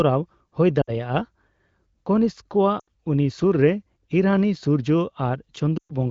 ᱠᱚᱨᱟᱣᱟ, ᱦᱳᱭ ᱫᱟᱲᱮᱭᱟᱜᱼᱟ ᱠᱚᱱᱤᱥᱠᱚᱣᱟᱜ, ᱩᱱᱤ ᱥᱳᱨᱨᱮ ᱤᱨᱟᱱᱤ ᱥᱩᱨᱡᱚ ᱟᱨ ᱪᱚᱱᱫᱨᱚ ᱵᱚᱸᱜᱟ